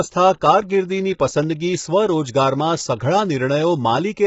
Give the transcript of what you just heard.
વ્યવસ્થા કારકિર્દીની પસંદગી સ્વરોજગારમાં સઘળા નિર્ણયો માલિકે